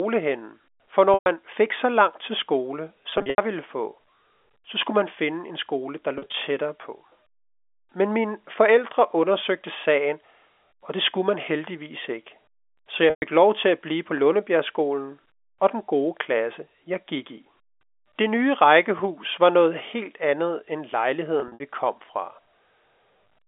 hen. For når man fik så langt til skole, som jeg ville få, så skulle man finde en skole, der lå tættere på. Men mine forældre undersøgte sagen, og det skulle man heldigvis ikke. Så jeg fik lov til at blive på Lundebjergskolen og den gode klasse, jeg gik i. Det nye rækkehus var noget helt andet end lejligheden, vi kom fra.